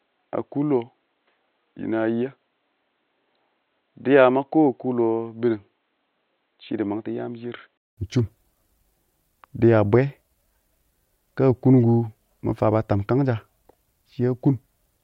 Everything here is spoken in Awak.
kʊ lɔ niyɛ yɛ dɪya ma kɔɔm kʊ lɔ binəng shidi mangtɔ yama shiyɛ ɪng shʊm. dɪya bwɛ ka kʊn kʊ ma fa ba tab kangsha shɪya kun